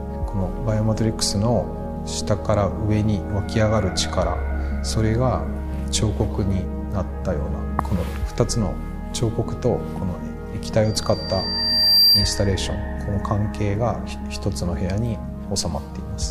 このバイオマトリックスの下から上に湧き上がる力それが彫刻になったようなこの2つの彫刻とこの液体を使ったインスタレーションこの関係が一つの部屋に収まっています。